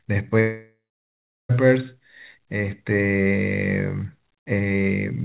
Después Peppers. Este, eh,